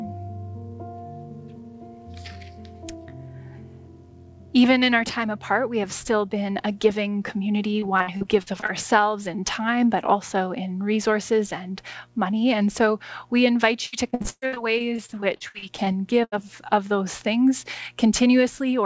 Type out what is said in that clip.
Even in our time apart, we have still been a giving community, one who gives of ourselves in time, but also in resources and money. And so we invite you to consider the ways which we can give of, of those things continuously or